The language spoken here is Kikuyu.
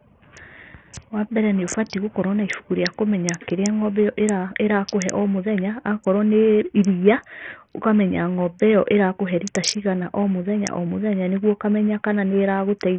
Wa mbere nĩ ũbatiĩ gũkorwo na ibuku rĩa kũmenya kĩrĩa ng'ombe ĩyo ĩrakũhe o mũthenya, akorwo nĩ iria ũkamenya ngombe ĩyo ĩrakũhe rita cigana o mũthenya o mũthenya, nĩguo ũkamenya kana nĩ ĩragũteithia